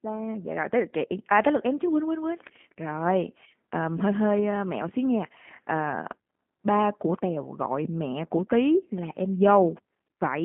sao dạ rồi tới lượt chị à tới lượt em chứ quên quên quên rồi ờm, hơi hơi ờ, mẹo xíu nha Ờ, ba của Tèo gọi mẹ của Tí là em dâu vậy